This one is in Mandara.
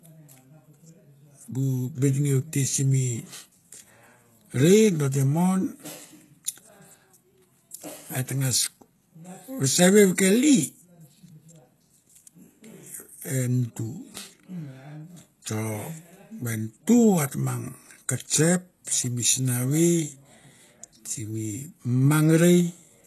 bu benengeu te simi rei do te mon et ta ngas veseve vekeli e nutu. So va ntu t mang kesep simi sinavei simi mangrai